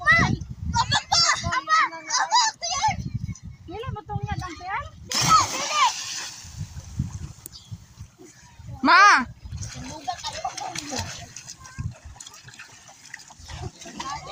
Ma! Oh,